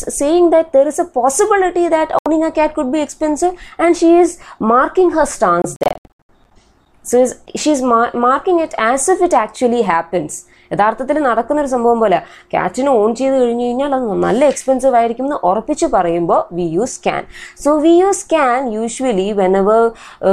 saying that there is a possibility that owning a cat could be expensive and she is marking her stance there so she is marking it as if it actually happens യഥാർത്ഥത്തിൽ നടക്കുന്ന ഒരു സംഭവം പോലെ ക്യാറ്റിന് on ചെയ്ത് കഴിഞ്ഞു കഴിഞ്ഞാൽ അത് നല്ല എക്സ്പെൻസീവ് ആയിരിക്കും എന്ന് ഉറപ്പിച്ച് പറയുമ്പോൾ we use can so we use can usually when ever